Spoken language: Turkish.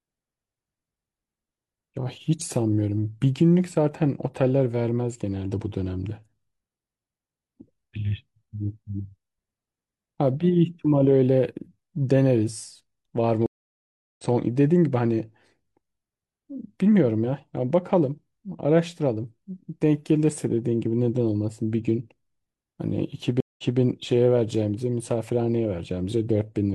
Ya hiç sanmıyorum. Bir günlük zaten oteller vermez genelde bu dönemde. Bilir. Ha, bir ihtimal öyle deneriz. Var mı Son dediğin gibi hani bilmiyorum ya. Ya bakalım, araştıralım. Denk gelirse dediğin gibi neden olmasın bir gün Hani 2000 şeye vereceğimize, misafirhaneye vereceğimize 4000